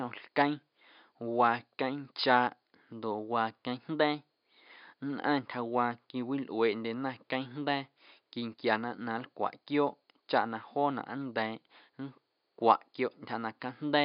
lqueeⁿ waa queeⁿnchaaꞌ ndoꞌ waa queeⁿjnda̱a̱ nnꞌaⁿ ntyjawaa quewilꞌueeꞌndyena queeⁿjnda̱a̱ quinquiana ꞌnaⁿnlcwaꞌ quiooꞌ chaꞌ na joonaꞌ nnda̱a̱ ncwaꞌ quiooꞌ ntyja na cajnda̱a̱naꞌ